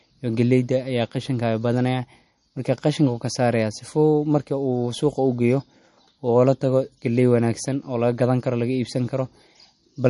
geliida ayaa qashanka badan ah. Markaa qashanka u ka saaraya sifoo marka uu suuqa oogu gayo oo la tago gali wanaagsan oo looga gadan karo laga iibsan karo.